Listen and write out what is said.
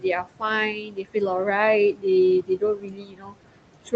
they're fine they feel alright they they don't really you know